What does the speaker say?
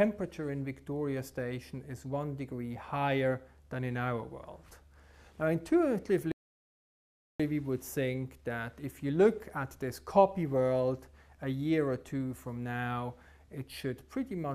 temperature in Victoria Station is one degree higher than in our world. Now intuitively we would think that if you look at this copy world a year or two from now, it should pretty much